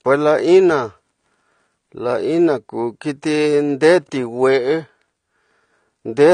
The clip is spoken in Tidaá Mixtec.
Pues laina, laina ke kiti ndeti wee,